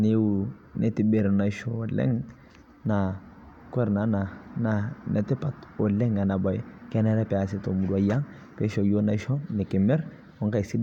neitabir naisho oleng' naa kore naa ena naa enetipat oleng' ena baye kenare peesi toomurua aang' peekitum sii duo enaisho nikimir wenkaei siiduo